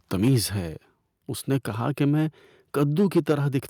بدتمیز ہے۔ اس نے کہا کہ میں کدو کی طرح دکھتا